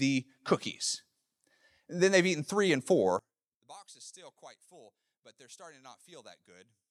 the cookies. And then they've eaten three and four. The box is still quite full, but they're starting to not feel that good.